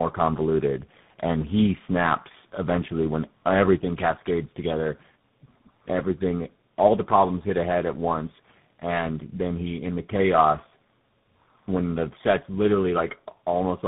more convoluted. And he snaps eventually when everything cascades together. Everything, all the problems hit ahead at once, and then he in the chaos when the set's literally like almost